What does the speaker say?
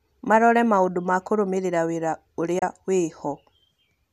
Marorore maũndũ ma kũrũmĩrĩra wĩira urĩa wĩho.